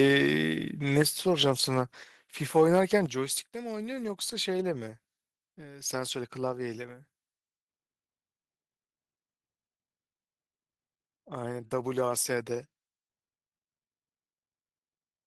eee, ne soracağım sana? FIFA oynarken joystick'le mi oynuyorsun yoksa şeyle mi? Eee, sen söyle klavyeyle mi? Aynen W A S D